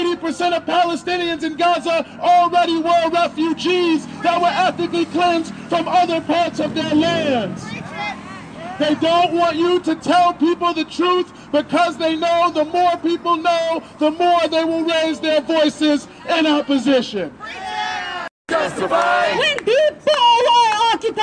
80% of Palestinians in Gaza already were refugees that were ethnically cleansed from other parts of their lands. They don't want you to tell people the truth because they know the more people know, the more they will raise their voices in opposition. Yeah. Justify. When people are